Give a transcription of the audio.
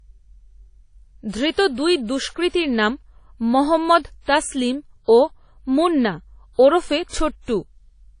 ধৃত দুই দষ্কৃতীর নাম মহম্মদ, তসলিম ও মুন্না, ওরফে ছোট্টু